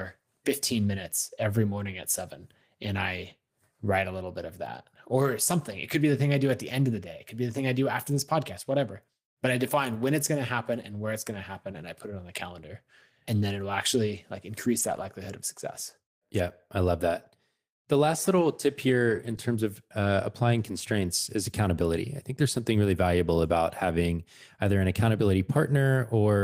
15 minutes every morning at seven and I write a little bit of that or something. It could be the thing I do at the end of the day. It could be the thing I do after this podcast, whatever. But I define when it's going to happen and where it's going to happen and I put it on the calendar. And then it'll actually like increase that likelihood of success. Yeah, I love that. The last little tip here in terms of uh, applying constraints is accountability. I think there's something really valuable about having either an accountability partner or